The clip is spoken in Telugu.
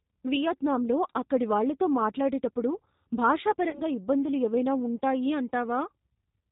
వియత్నాంలో అక్కడివాళ్ళతో మాట్లాడేటప్పుడు భాషపరంగా ఇబ్బందులు ఏవైనా ఉంటాయి అంటావా?